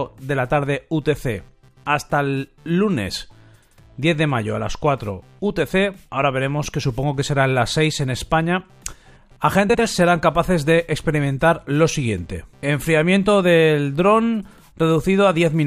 de la tarde UTC, hasta el lunes 10 de mayo a las 4 UTC, ahora veremos que supongo que serán las 6 en España, agentes serán capaces de experimentar lo siguiente. Enfriamiento del dron reducido a 10